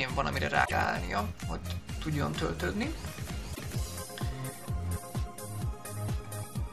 van, amire rá kell állnia, hogy tudjon töltődni.